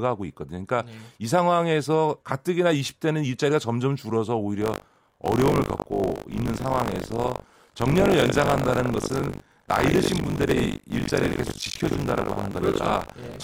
있거든요. 그러니까 네. 이 상황에서 가뜩이나 20대는 일자리가 점점 줄어서 오히려 어려움을 겪고 있는 상황에서 정년을 연장한다는 것은 나이 드신 분들의 일자리를 계속 지켜준다라고 하는 거니까 그렇죠. 예.